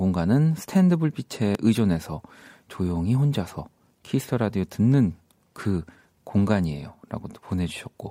공간은 스탠드 불빛에 의존해서 조용히 혼자서 키스터 라디오 듣는 그 공간이에요. 라고 또 보내주셨고.